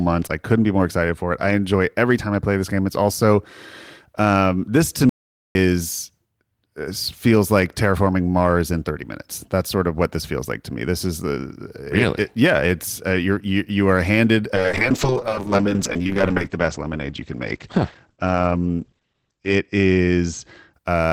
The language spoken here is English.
months. I couldn't be more excited for it. I enjoy every time I play this game. It's also um, this to is feels like terraforming Mars in 30 minutes. That's sort of what this feels like to me. This is the really it, it, yeah. It's uh, you're you, you are handed a handful of lemons and you got to make the best lemonade you can make. Huh. Um, it is. Uh,